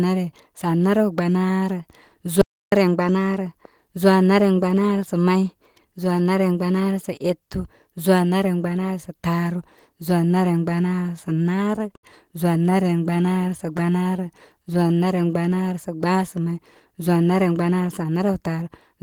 sanarawgbanarə, zūū anarengbanarə zūūanarengbanarə sa may, zūū anarengbanarə sa etu, zūū anaren gbamarə sa taaru, zūū anaren gbarə. Sa naarək, zūū an aren gbarə sa gbanarə, zūū anarengbanarə sa gbasamay, zūū anarengbanarə sa gbasamay,